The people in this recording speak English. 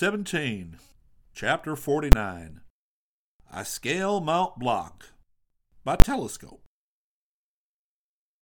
17, Chapter 49 I Scale Mount Blanc by Telescope.